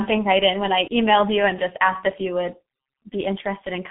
jumping right in when I emailed you and just asked if you would be interested in coming